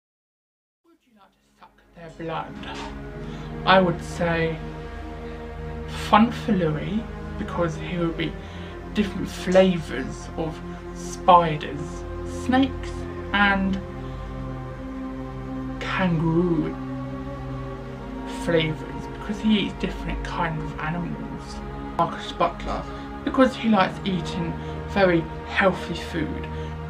would you like to suck their blood? I would say Fun for Louis because he would be different flavours of spiders, snakes and kangaroo flavours because he eats different kinds of animals. Marcus Butler because he likes eating very healthy food